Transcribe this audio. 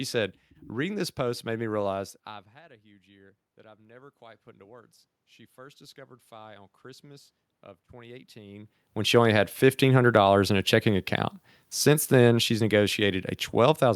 said, reading this post made me realize I've had a huge year that I've never quite put into words. She first discovered FI on Christmas of 2018 when she only had $1,500 in a checking account. Since then, she's negotiated a $12,000